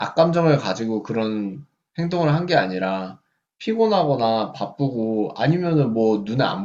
악감정을 가지고 그런 행동을 한게 아니라 피곤하거나 바쁘고 아니면은 뭐 눈에 안